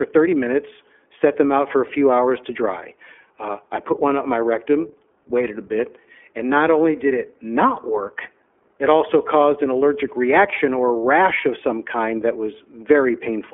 30 minutes, set them out for a few hours to dry. Uh, I put one up my rectum, waited a bit, and not only did it not work, it also caused an allergic reaction or rash of some kind that was very painful.